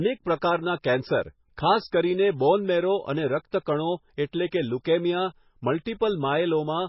અનેક પ્રકારના કેન્સર, ખાસ કરીને બોન મેરો અને રક્તકણો એટલે કે લ્યુકેમિયા, મલ્ટીપલ માયેલોમા,